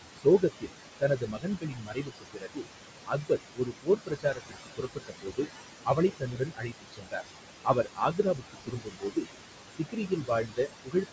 சோகத்தில், தனது மகன்களின் மறைவுக்குப் பிறகு அக்பர் ஒரு போர் பிரச்சாரத்திற்கு புறப்பட்ட போது அவளைத் தன்னுடன் அழைத்துச் சென்றார், அவர் ஆக்ராவுக்குத் திரும்பும் போது, சிக்ரியில் வாழ்ந்த புகழ்பெற்ற